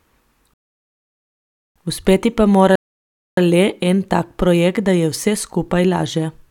Uspeti pa mora le en tak projekt, da je vse skupaj laže.